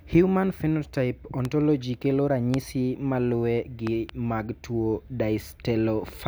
Human Phenotype Ontology kelo ranyisi malue gi mag tuo Dystelephalangy